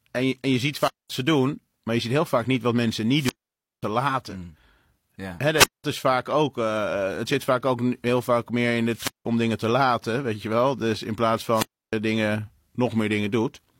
en, je, en je ziet ze doen, maar je ziet heel vaak niet wat mensen niet laten. Hmm. en is vaak ook, eh, het zit vaak ook heel vaak meer in de om dingen te laten, weet je wel. Dus in plaats van je dingen, nog meer dingen doet.